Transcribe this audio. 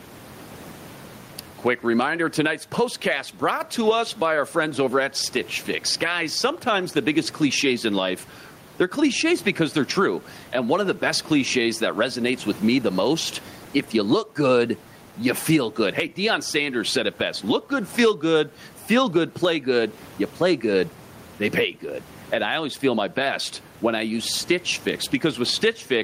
Quick reminder tonight's postcast brought to us by our friends over at Stitch Fix. Guys, sometimes the biggest cliches in life, they're cliches because they're true. And one of the best cliches that resonates with me the most if you look good, you feel good. Hey, Deion Sanders said it best look good, feel good, feel good, play good. You play good, they pay good. And I always feel my best when I use Stitch Fix because with Stitch Fix,